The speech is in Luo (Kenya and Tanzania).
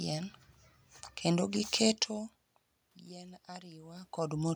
yien kendo giketo yien ariwa kod